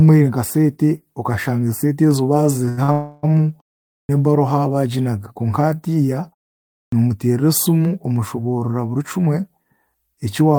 yaamuhaire nkasete okashanga esente ezo baaziihamu n'ebaruha baaginaga konka hatiiya, noomuteerera esimu, omushoboororera buri kimwe eki